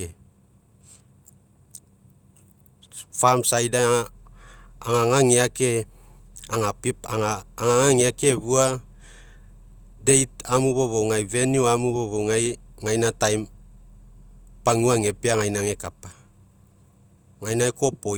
aga ageake aga akeake agefua amu fofougai fofougai, gaina pagua agepea, gaina agekapa. Gaino koaopoi